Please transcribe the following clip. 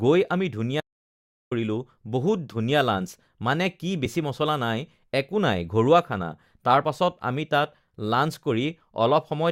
গৈ আমি ধুনীয়াকে কৰিলোঁ বহুত ধুনীয়া লাঞ্চ মানে কি বেছি মছলা নাই একো নাই ঘৰুৱা খানা তাৰ পাছত আমি তাত লাঞ্চ কৰি অলপ সময়